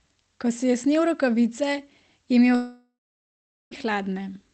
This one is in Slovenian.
Ko si je snel rokavice, je imel in hladne.